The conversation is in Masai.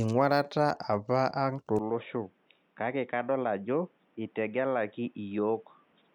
eng'uarata apa ang' tolosho kake kadol ajo itegelaki iyiok